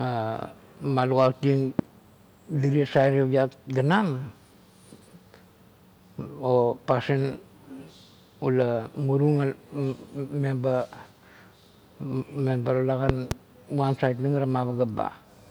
malukautim ieng lirie sairip iat ganam, o pasin ula muru "ur" "ur" meba talakan wansait liong ira paga ba,